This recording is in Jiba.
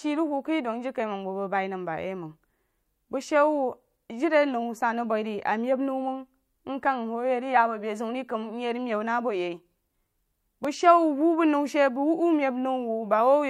she rig huu kai jirikaiməng bu bəng bei nəm ba yi məng bəng she wu jiri a nou san rig bai ri a meb nau məng mkəng wu rig ya bo bei zeun ri kam myi rig meb na bo yeh bəng she wu bo bəng nau